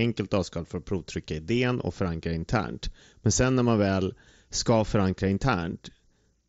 enkelt avskalat för att provtrycka idén och förankra internt. Men sen när man väl ska förankra internt